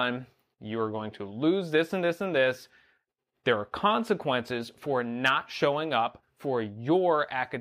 done. You are going to lose this and this and this. There are consequences for not showing up for your